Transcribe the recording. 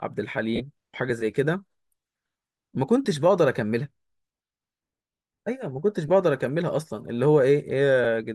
عبد الحليم حاجه زي كده ما كنتش بقدر اكملها ايوه ما كنتش بقدر اكملها اصلا اللي هو ايه ايه يا